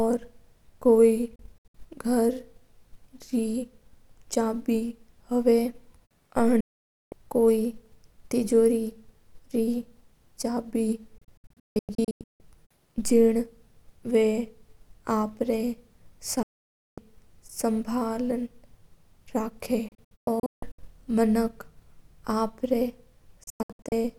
और घर री वगी तिजोरी रे वगी। और बे मनाक गनी चाब्या शाँबलन रखया करा हा। मनाक और बे